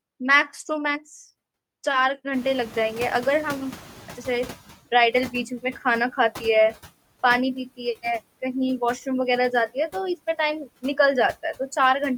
max to max चार घंटे लग जाएंगे अगर हम जैसे ब्राइडल बीच में खाना खाती है पानी पीती है कहीं वॉशरूम वगैरह जाती है तो इसमें टाइम निकल जाता है तो चार घंटे